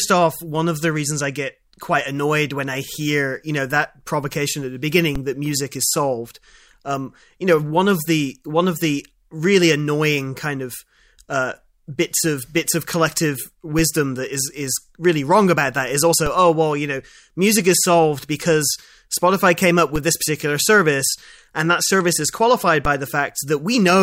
off, one of the reasons I get quite annoyed when I hear you know that provocation at the beginning that music is solved. Um, you know, one of the one of the really annoying kind of uh, bits of bits of collective wisdom that is is really wrong about that is also oh well you know music is solved because Spotify came up with this particular service and that service is qualified by the fact that we know